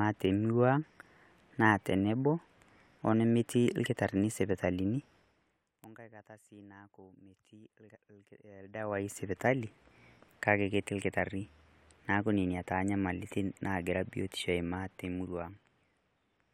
te murrua ang' naa teneboo onemetii ilkitarini sipitalini o nkai kaataa sii naaku metii ldewai sipitali kaki ketii lkitari naaku nenia taa nyamalitin naigira biotisho aimaa te murrua ang'.